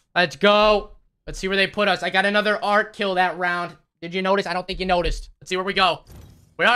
Let's go. Let's see where they put us. I got another art kill that round. Did you notice? I don't think you noticed. Let's see where we go. Where are